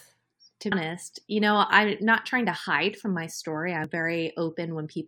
to honest. You know, I'm not trying to hide from my story, I'm very open when people